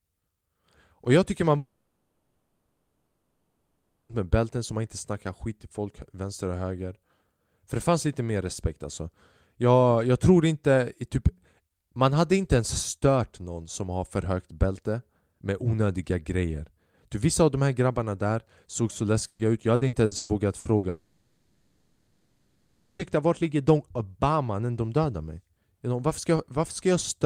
Och jag tycker man med bälten så man inte snackar skit till folk vänster och höger För det fanns lite mer respekt alltså Jag, jag tror inte, typ... Man hade inte ens stört någon som har för högt bälte med onödiga grejer du, vissa av de här grabbarna där såg så läskiga ut, jag hade inte ens vågat fråga Ursäkta, vart ligger Don Obama när de dödar mig? Varför ska, jag, varför, ska jag stö,